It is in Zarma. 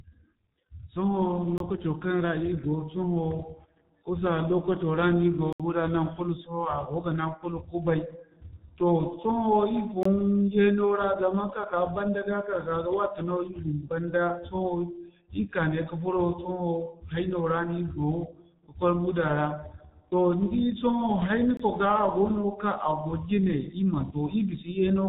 Sohõ lokaco kaŋ ra ir go sohõ kusa lokaco ra no ir go wuda naŋ kulu sohõ a go ga naŋ kulu kubay. Sohõ wo ir funu yeeno ra zama ka'ka banda ga ka'ka wate no ir funu banda sohõ ir ka ne ka furo hayno ra no ir go ka'koy muuda ra. Toh ni di sohõ hayni kwaga a goono ka a go jine ir man toh ir bisa yeeno